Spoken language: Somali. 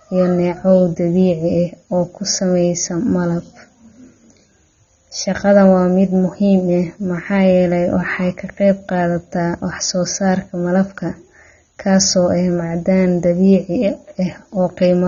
iyo neeco dabici eeh oo kusamysan maalab. Shaqadhan wa mid muhiim eeh, maxa yeele waxay ka qeyb qadata wa so saarka malabka kaaso oo macdaan dabici eeh oo qimo